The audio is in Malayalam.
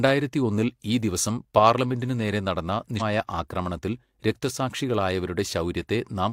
രണ്ടായിരത്തി ഒന്നിൽ ഈ ദിവസം പാർലമെന്റിനു നേരെ നടന്ന ആക്രമണത്തിൽ രക്തസാക്ഷികളായവരുടെ ശൗര്യത്തെ നാം